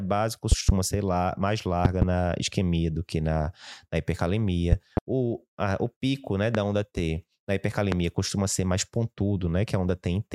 base costuma ser lá, mais larga na isquemia do que na, na hipercalemia. O, a, o pico né, da onda T na hipercalemia costuma ser mais pontudo, né? Que a onda T